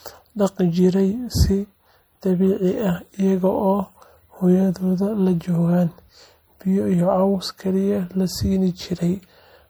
dhaqdi jiray si dabiici ah iyaga oo hooyadood la joogaan, biyo iyo caws kaliya la siin jiray,